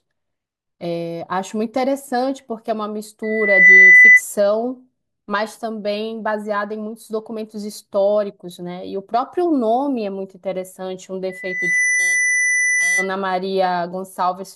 Eh, acho muito interessante porque é uma mistura de ficção, mas também baseada em muitos documentos históricos, né? E o próprio nome é muito interessante, Um Defeito de Cor. A Ana Maria Gonçalves